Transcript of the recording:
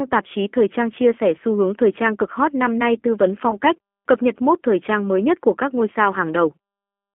tạp chí Thời trang chia sẻ xu hướng thời trang cực hot năm nay tư vấn phong cách, cập nhật mốt thời trang mới nhất của các ngôi sao hàng đầu.